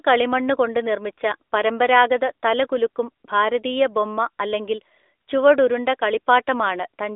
കളിമണ്ണ് കൊണ്ട് നിർമ്മിച്ച പരമ്പരാഗത തലകുലുക്കും ഭാരതീയ ബൊമ്മ അല്ലെങ്കിൽ ചുവടുരുണ്ട കളിപ്പാട്ടമാണ്